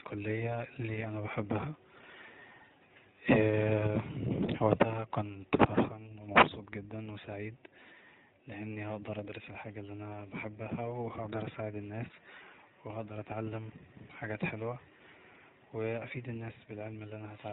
الكلية اللي انا بحبها وقتها كنت فرحان ومبسوط جدا وسعيد لاني هقدر ادرس الحاجة اللي انا بحبها وهقدر اساعد الناس وهقدر اتعلم حاجات حلوة وافيد الناس بالعلم اللي انا